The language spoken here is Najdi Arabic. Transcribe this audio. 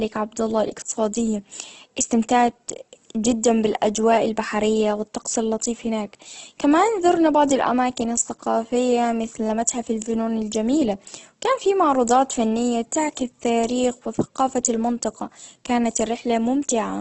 عبدالله الاقتصادية. استمتعت جدا بالاجواء البحرية والطقس اللطيف هناك. كمان زرنا بعض الاماكن الثقافية مثل متحف الفنون الجميلة. كان في معروضات فنية تعكس تاريخ وثقافة المنطقة. كانت الرحلة ممتعة.